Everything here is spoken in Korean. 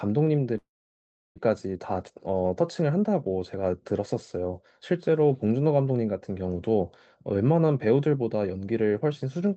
감독님들이 연기까지 다 어, 터칭을 한다고 제가 들었었어요. 실제로 봉준호 감독님 같은 경우도 어, 웬만한 배우들보다 연기를 훨씬